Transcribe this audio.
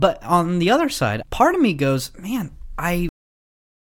But on the other side, part of me goes, man, I